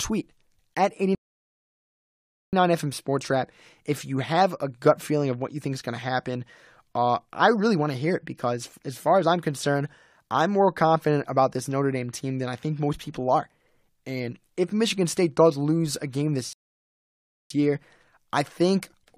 tweet at 89 FM Sports Wrap. If you have a gut feeling of what you think is going to happen, uh, I really want to hear it because, as far as I'm concerned, I'm more confident about this Notre Dame team than I think most people are. And if Michigan State does lose a game this year, I think